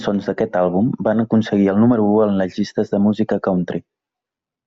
cançons d’aquest àlbum van aconseguir el número u en les llistes de música country.